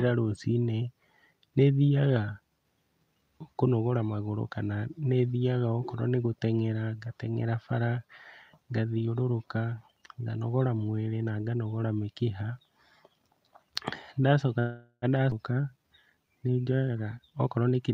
rũciinĩ nĩthiaga kũnogora magũrũ kana nĩthiaga okorwo nĩ gũteng'era, ngateng'era bara ngathiũrũrũka, nganogora mwĩrĩ na nganogora mĩkiha. Ndacoka ndacoka nĩnjoyaga okorwo nĩ